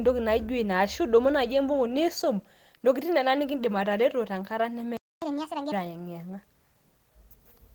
entoki naijo ina ashu idumu naaji embuku niisum ntokitin nena nikiindim atareto tenkata nemeeta eniasita ingira ayeng`iyeng`a.